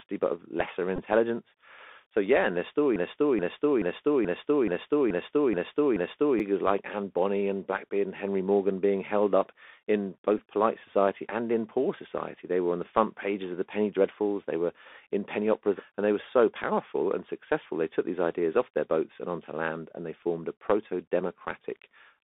but of lesser intelligence. So, yeah, and their stories figures like Anne Bonny and Blackbeard and Henry Morgan being held up in both polite society and in poor society. They were on the front pages of the penny dreadfuls, they were in penny operas, and they were so powerful and successful. They took these ideas off their boats and onto land, and they formed a proto democratic